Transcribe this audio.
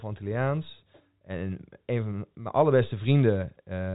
Antilliaans. En een van mijn allerbeste vrienden, eh,